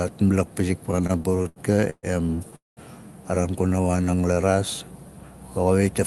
malak pizik paana burut ka em a raan kuna waanang la raas o xawit a